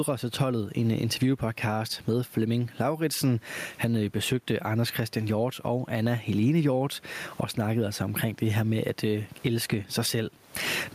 Sludrøsetollet, en øh, interviewpodcast med Flemming Lauritsen. Han øh, besøgte Anders Christian Hjort og Anna Helene Hjort og snakkede altså omkring det her med at øh, elske sig selv.